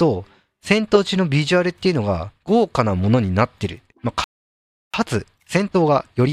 と、戦闘中のビジュアルっていうのが豪華なものになってる。まあ、かつ、戦闘がよ